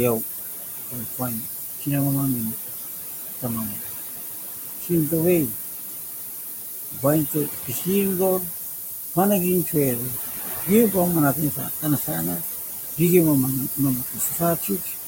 vagiau tan fuainy tsina mamaa min tama mamam sin tovei, vainy te piisin ror fanaging tsue ror giim ror ma nating a saa, tana saa naa gim ror ma nom tu fifatsuts